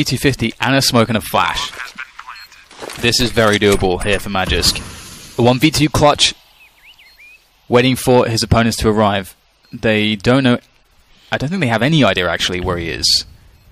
P250 and a smoke and a flash. This is very doable here for Magisk. A 1v2 clutch, waiting for his opponents to arrive. They don't know... I don't think they have any idea, actually, where he is.